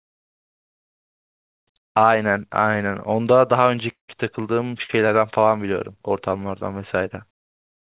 Aynen aynen. Onda daha önceki takıldığım şeylerden falan biliyorum. Ortamlardan vesaire.